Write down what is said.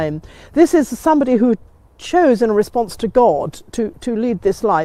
This is somebody who chose in response to God to, to lead this life.